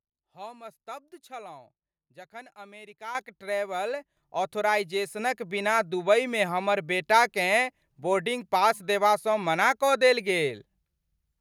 हम स्तब्ध छलहुँ जखन अमेरिकाक ट्रैवल ऑथराइज़ेशनक बिना दुबईमे हमर बेटाकेँ बोर्डिंग पास देबासँ मना कऽ देल गेल।